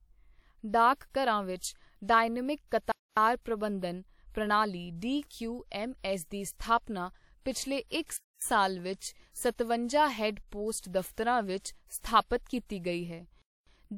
ਡਾਕਘਰਾਂ ਵਿੱਚ ਡਾਇਨਮਿਕ ਕਤਾਰ ਪ੍ਰਬੰਧਨ ਪ੍ਰਣਾਲੀ ਡੀਕਿਯੂਐਮਐਸ ਦੀ ਸਥਾਪਨਾ ਪਿਛਲੇ ਇੱਕ ਸਾਲ ਵਿੱਚ ਸਤਵੰਜਾ ਹੈੱਡ ਪੋਸਟ ਦਫਤਰਾਂ ਵਿੱਚ ਸਥਾਪਤ ਕੀਤੀ ਗਈ ਹੈ,